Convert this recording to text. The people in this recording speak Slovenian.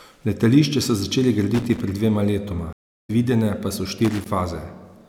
Letališče so začeli graditi pred dvema letoma, predvidene pa so štiri faze.